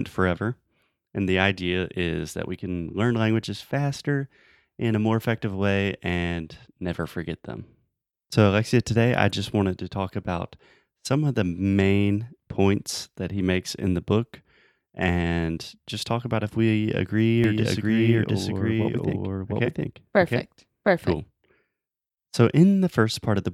Forever. And the idea is that we can learn languages faster in a more effective way and never forget them. So, Alexia, today I just wanted to talk about some of the main points that he makes in the book and just talk about if we agree or disagree or what we think. Okay? Perfect. Cool. So, in the first part of the